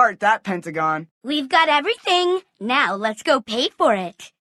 that Pentagon. We've got everything. Now let's go pay for it.